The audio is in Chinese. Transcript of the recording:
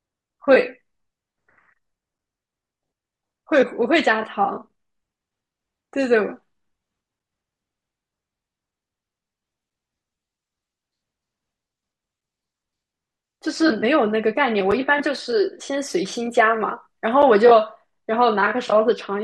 会会我会加糖，对对，就是没有那个概念。我一般就是先随心加嘛，然后我就然后拿个勺子尝